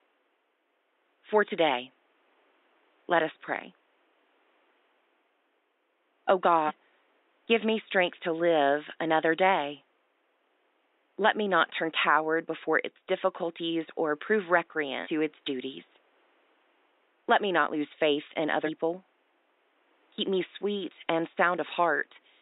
For today, let us pray. O oh God, give me strength to live another day. Let me not turn coward before its difficulties or prove recreant to its duties. Let me not lose faith in other people. Keep me sweet and sound of heart